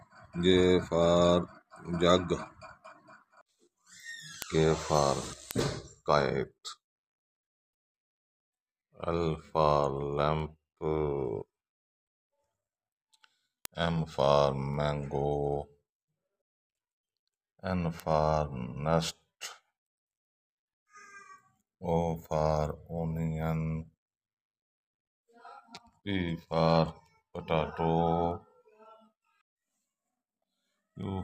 J for jug, K for kite, L for lamp, M for mango, N for nest, O for onion, P for potato, U